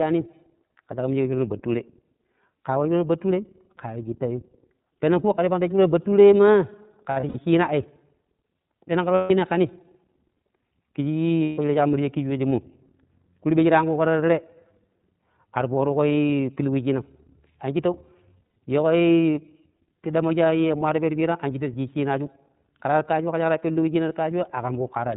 majanim, ke cha ƙe minijeeko shuran bature, ƙaa wa shuran baturem ƙaa nju shittawim, penng ko kera nji shuran batureemaa, ƙra ti cii ciina ai. Peneng ƙra ciina ƙa nip kiji ƙushira shi ƙamma ta shakki shoojemmo, kurɓe shi ta angƙuko ta teme ar foomiko pilu wuciinam. An shittau yiikoi piɗammo shi muir pero piiram ahshittau ndi ci ciinaaju ƙra waro kasuwa ke aha kera pillu wheiina ti foƙ kasuwa aƙam ƙooƙo waraanim